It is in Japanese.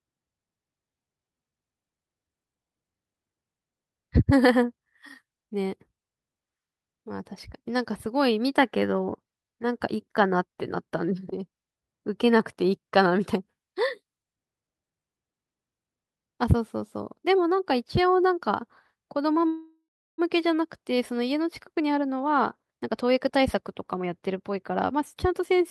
ね。まあ確かに。なんかすごい見たけど、なんかいいかなってなったんでね。受けなくていいかなみたいな。あ、そうそうそう。でもなんか一応なんか子供向けじゃなくて、その家の近くにあるのは、なんか教育対策とかもやってるっぽいから、まあちゃんと先